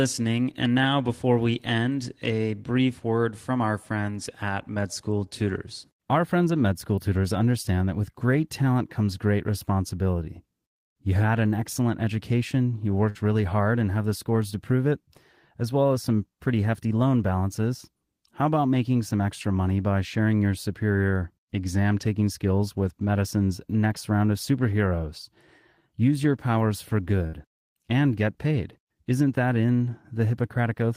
listening. And now, before we end, a brief word from our friends at Med School Tutors. Our friends at Med School Tutors understand that with great talent comes great responsibility. You had an excellent education, you worked really hard and have the scores to prove it as well as some pretty hefty loan balances, how about making some extra money by sharing your superior exam taking skills with medicine's next round of superheroes? Use your powers for good and get paid. Isn't that in the Hippocratic Oath